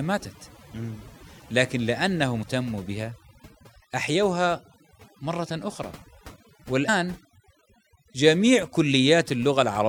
ماتت لكن لانهم اهتموا بها احيوها مره اخرى والان جميع كليات اللغه